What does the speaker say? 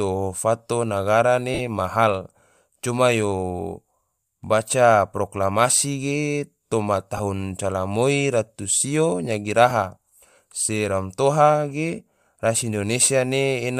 yo fato nagara ne ma hal, coma yo baca proklamasi ge toma tahun calamoi ratu sio nyagi raha se romtoha ge rasi indonesia ne ena